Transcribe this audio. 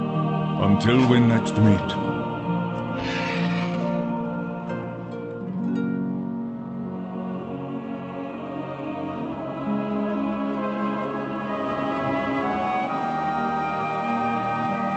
Until we next meet.